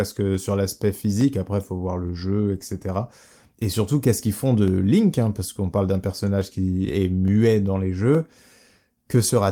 que sur l'aspect physique. Après faut voir le jeu, etc. Et surtout qu'est-ce qu'ils font de Link, hein, parce qu'on parle d'un personnage qui est muet dans les jeux que sera-t-il